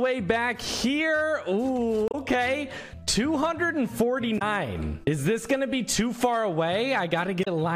way back here. Ooh, okay. 249. Is this going to be too far away? I got to get it lined